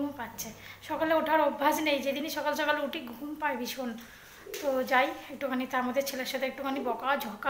ঘুমও পাচ্ছে সকালে ওঠার অভ্যাস নেই যেদিনই সকাল সকাল উঠি ঘুম পাই ভীষণ তো যাই একটুখানি তার মধ্যে ছেলের সাথে একটুখানি বকা ঝকা